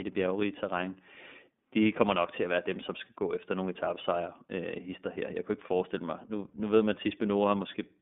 det bjergerige terræn de kommer nok til at være dem, som skal gå efter nogle etappesejre øh, hister her. Jeg kunne ikke forestille mig. Nu, nu ved man, at Tisbenor har måske